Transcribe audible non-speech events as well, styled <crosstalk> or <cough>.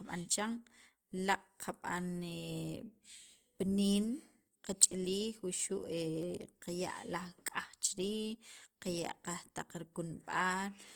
kab'an chiran, laaq' qab'an <noise> pi niin qach'ilij wuxu' <hesitation> qaya' laj <noise> chi riij qaya' qaj laj rikunb'al,